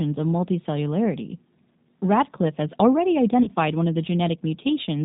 of multicellularity. Ratcliffe has already identified one of the genetic mutations